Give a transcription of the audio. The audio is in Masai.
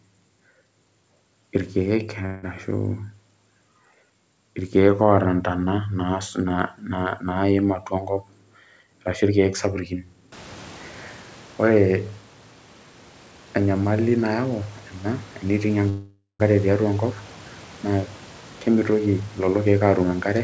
irkiek arashu irkiek oota intana naim atua enkop arashu irkiek sapukin. Ore enyamali nayau ena, eneiting' enkare tiatua enkop naa kemeitoki lelo irkiek aatum enkare,